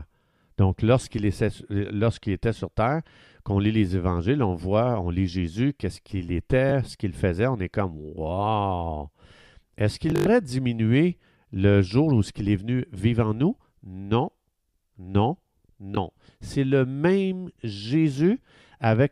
Donc, lorsqu'il était sur terre, qu'on lit les évangiles, on voit, on lit Jésus, qu'est-ce qu'il était, ce qu'il faisait, on est comme Wow! Est-ce qu'il aurait diminué le jour où ce qu'il est venu vivre en nous? Non, non, non. C'est le même Jésus avec